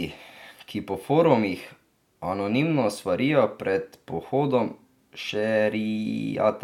ki po forumih anonimno svarijo pred pohodom šeriata?